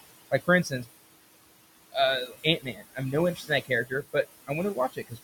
Like for instance, uh, Ant Man. I'm no interest in that character, but I wanted to watch it because